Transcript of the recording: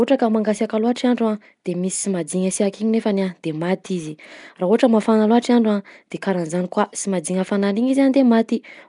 ohatra ka mangasiaka loatra andro de misy sy madigny hasiaka iny nefany a de maty izy; raha ohatra mafana loatra andro a, de karahan'zany koa sy madigny hafanana igny izy a de maty;